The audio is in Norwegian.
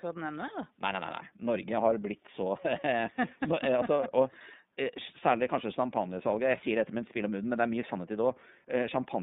rekorden ennå, eller? Nei, nei, nei. Norge har blitt så eh, eh, altså, og Eh, særlig kanskje champagnesalget. Jeg sier dette med et spill om munnen, men det er mye sannhet i det òg. Eh,